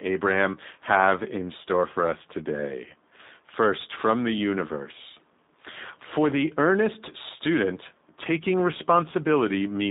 Abraham have in store for us today. First, from the universe. For the earnest student, taking responsibility means